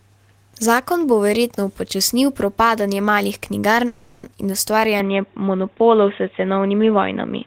Zakon bo verjetno upočasnil propadanje malih knjigarn in ustvarjanje monopolov s cenovnimi vojnami.